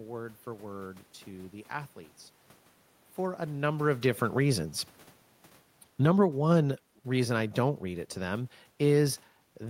word for word to the athletes for a number of different reasons. Number one reason I don't read it to them is they